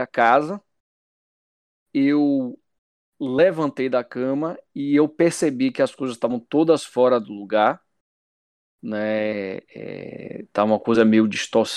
casa, eu levantei da cama e eu percebi que as coisas estavam todas fora do lugar, né? É, tá uma coisa meio distorcida.